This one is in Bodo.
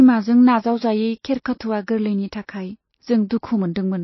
बिमाजों नाजावजायै खेरखेथुवा गोरलैनि थाखाय जों दुखु मोनदोंमोन।